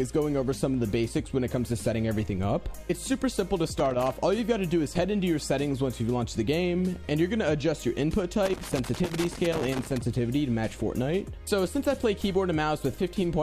is going over some of the basics when it comes to setting everything up. It's super simple to start off. All you've got to do is head into your settings once you've launched the game, and you're going to adjust your input type, sensitivity scale, and sensitivity to match Fortnite. So since I play keyboard and mouse with